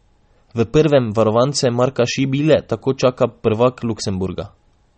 V prvem varovance Marka Šibile tako čaka prvak Luksemburga.